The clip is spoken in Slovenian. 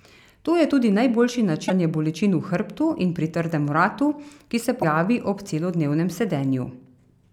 To je tudi najboljši način lajšanje bolečin v hrbtu in pri trdem vratu, ki se pojavi ob celodnevnem sedenju.